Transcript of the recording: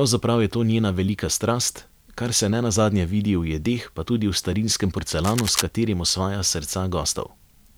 Pravzaprav je to njena velika strast, kar se ne nazadnje vidi v jedeh pa tudi v starinskem porcelanu, s katerim osvaja srca gostov.